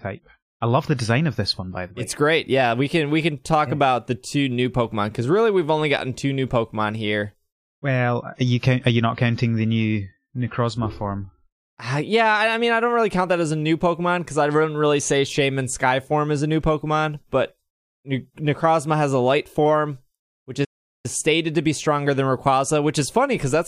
type. I love the design of this one by the way. It's great. Yeah, we can we can talk yeah. about the two new Pokemon cuz really we've only gotten two new Pokemon here. Well, are you count- are you not counting the new Necrozma form? Uh, yeah, I, I mean I don't really count that as a new Pokemon cuz I wouldn't really say Shaymin Sky form is a new Pokemon, but Necrozma has a light form which is stated to be stronger than Rayquaza, which is funny because that's